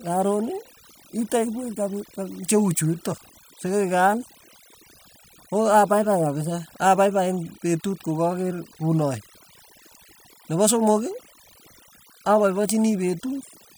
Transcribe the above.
karoon itaipwech kapi che uu chutok, sokoi keaal, ko apaipai kapisa, apaipai eng' petut kokakeer kunoi, nepo somok, apaipachini petu